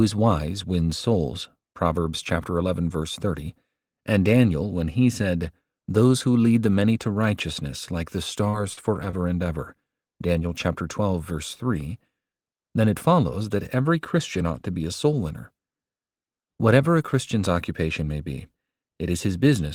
is wise wins souls, Proverbs chapter 11, verse 30, and Daniel when he said, Those who lead the many to righteousness like the stars forever and ever, Daniel chapter 12, verse 3, then it follows that every Christian ought to be a soul winner. Whatever a Christian's occupation may be, it is his business